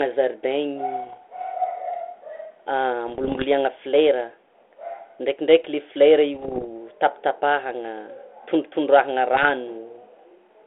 zaridainy, ambolombolena folera, ndrekindreky le folera io tapatapahana tondratondrahana rano